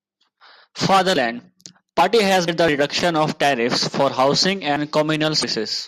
"Fatherland" party has made the reduction of tariffs for housing and communal services.